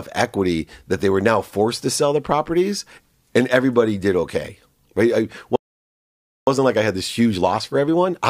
equity that they were now forced to sell the properties, and everybody did okay. Right? It wasn't like I had this huge loss for everyone.